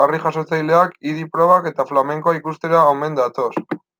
harri-jasotzaileak, idi-probak eta flamenkoa ikustera omen datoz.